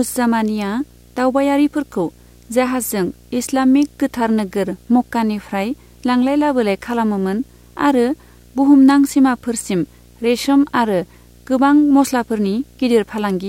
उज जामानीया दावबायारिफोरखौ जाहाजजों इस्लामिक गोथार नोगोर मक्कानिफ्राय लांलाय लाबोलाय खालामोमोन आरो बुहुमनां सीमाफोरसिम रेशम आरो गोबां मस्लाफोरनि गिदिर फालांगि